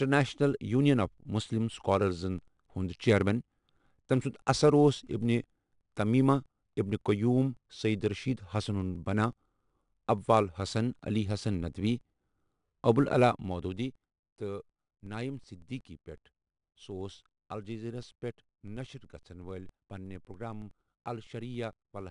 international union of Muslim اسکالرزن ہنٛد chairman تمہ سُنٛد اثر اوس Ibn Taymiyyah Ibn Qayyim Syed Rashid Hassan Al Banna, Abul Hasan Ali Hasan Nadwi, Abul Ala Maududi تہٕ نایم صدیقی پؠٹھ سُہ اوس الجزیرہ ہس پؠٹھ نشر گژھن وٲلۍ پننہ پروگرام الشریعہ